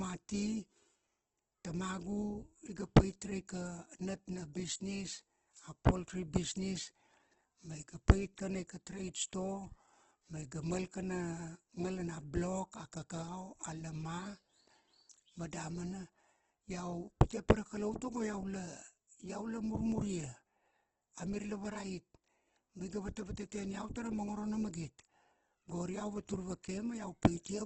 ati, tamagu i ga pait raika nat na business, a poltri business, ma iga pait kanaika trade store, ma iga mal kana ngalana block, a kakau, a lama, ma damana, iau pite pa ra Kalautago iau la, iau la murmur ia. Amir la varait. Ma iga vatavateten iau tara mongoro na magit. Gori iau vatur vake ma iau paitia